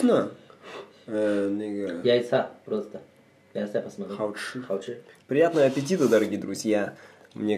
Э, Яйца просто. Яйца посмотрю. Хаучи. Хаучи. Приятного аппетита, дорогие друзья. Мне